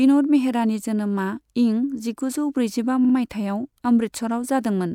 बिन'द मेहरानि जोनोमा इं जिगुजौ ब्रैजिबा मायथाइयाव अमृतसराव जादोंमोन।